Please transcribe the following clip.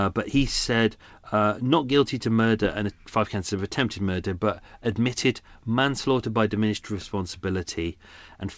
but he said uh, not guilty to murder and five counts of attempted murder, but admitted manslaughter by diminished responsibility and